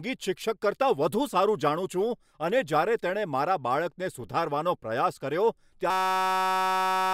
સંગીત શિક્ષક કરતાં વધુ સારું જાણું છું અને જ્યારે તેણે મારા બાળકને સુધારવાનો પ્રયાસ કર્યો ત્યારે